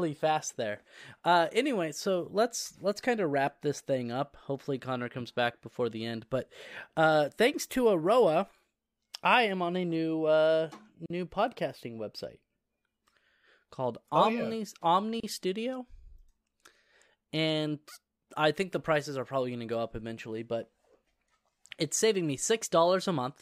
fast there. Uh, anyway, so let's let's kind of wrap this thing up. Hopefully, Connor comes back before the end. But uh, thanks to Aroah, I am on a new uh, new podcasting website called oh, Omny yeah. Omny Studio, and I think the prices are probably going to go up eventually, but it's saving me six dollars a month.